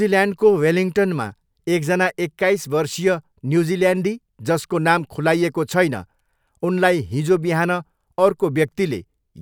न्युजिल्यान्डको वेलिङ्गटनमा एकजना एक्काइस वर्षीय न्युजिल्यान्डी, जसको नाम खुलाइएको छैन, उनलाई हिजो बिहान अर्को व्यक्तिले